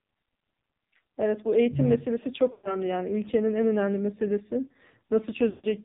Evet, bu eğitim meselesi çok önemli yani ülkenin en önemli meselesi. Nasıl çözülecek